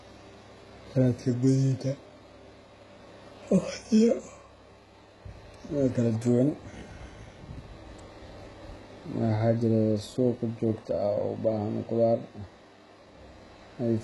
sanadka gudihiisa waqtiyo kala duwan. Waxaa jira suuq joogto ah oo u baahan khudaar nadiif